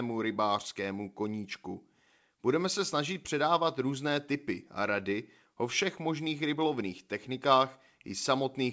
rybářskému koníčku. Budeme se snažit předávat různé typy a rady o všech možných rybolovných technikách i samotných